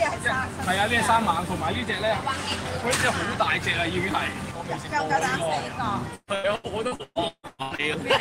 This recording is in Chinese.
只系啊，呢只三猛，同埋呢只咧，佢呢只好大只啊，经系，又加四个，系啊，我都好，哦，麻麻地啊，